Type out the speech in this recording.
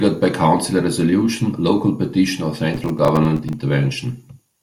by council resolution, local petition or central government intervention.